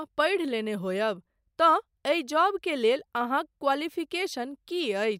पढ़ि लेने होयब तँ एहि जॉब के लेल अहाँक क्वालिफिकेशन की अछि